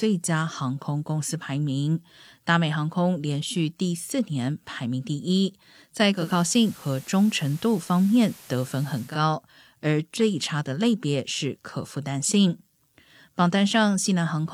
最佳航空公司排名，达美航空连续第四年排名第一，在可靠性和忠诚度方面得分很高，而最差的类别是可负担性。榜单上，西南航